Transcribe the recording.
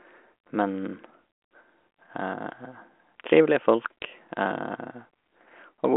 Men trivelige folk og god